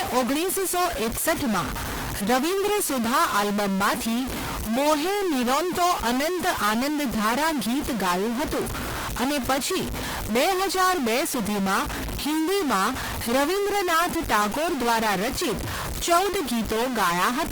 ઓગણીસસો એકસઠમાં રવિન્દ્ર સુધા આલ્બમમાંથી 'બોહે નિરોંતો અનંત આનંદધારા' ગીત ગાયું હતું અને પછી બે હજાર બે સુધીમાં હિન્દીમાં રવિન્દ્રનાથ ટાગોર દ્વારા રચિત ચૌદ ગીતો ગાયા હતા.